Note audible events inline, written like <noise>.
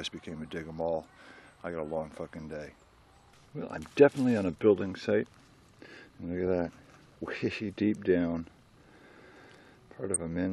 became a dig dig 'em all. I got a long fucking day. Well, I'm definitely on a building site. And look at that. <laughs> Way deep down. Part of a